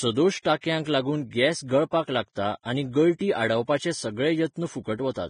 सदोश टांकयांक लागून गॅस गळपाक लागता आनी गळटी आडावपाचे सगळे यत्न फुकट वतात.